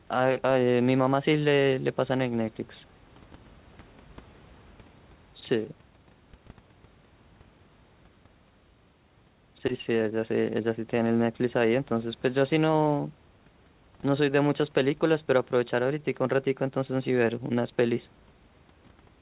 A, a, eh, mi mamá sí le, le pasan en el Netflix. Sí, sí, sí, ella sí, ella sí tiene el Netflix ahí, entonces pues yo sí no, no soy de muchas películas, pero aprovechar ahorita un ratico entonces sí ver unas pelis.